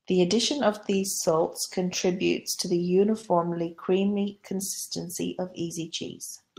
The addition of these salts contributes to the uniformly creamy consistency of Easy Cheese.